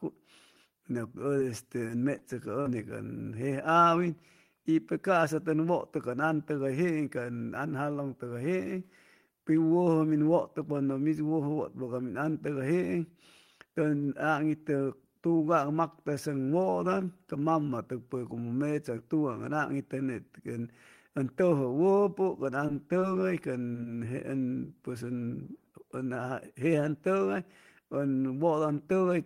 pues.